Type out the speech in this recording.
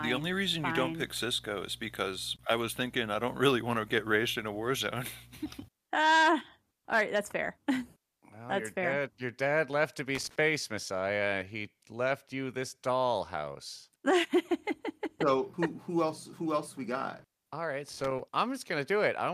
the only reason fine. you don't pick Sisko is because I was thinking I don't really want to get raised in a war zone. Ah, uh, all right, that's fair. Well, that's your fair. Dad, your dad left to be space messiah. He left you this dollhouse. so who who else who else we got? all right, so I'm just gonna do it. I